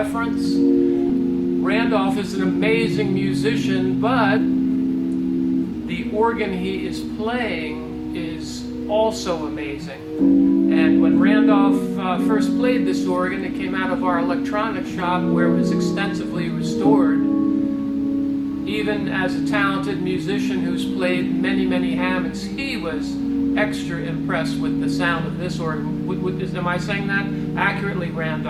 reference. Randolph is an amazing musician, but the organ he is playing is also amazing. And when Randolph uh, first played this organ, it came out of our electronic shop where it was extensively restored. Even as a talented musician who's played many, many Hammonds, he was extra impressed with the sound of this organ. is, am I saying that accurately, Randolph?